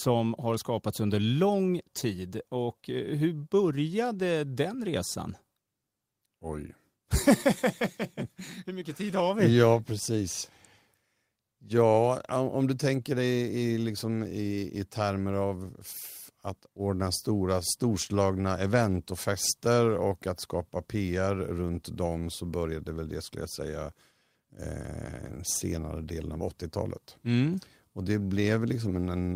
som har skapats under lång tid. Och hur började den resan? Oj. hur mycket tid har vi? Ja, precis. Ja, om du tänker dig i, liksom i, i termer av att ordna stora storslagna event och fester och att skapa PR runt dem så började väl det skulle jag säga eh, senare delen av 80-talet. Mm. Och det blev liksom en, en,